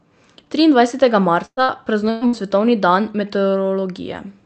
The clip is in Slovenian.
Triindvajsetega marca praznujemo svetovni dan meteorologije.